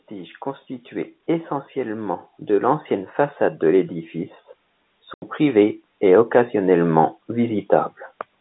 vestiges, constitués essentiellement de l'ancienne façade de l'édifice, sont privés et occasionnellement visitables.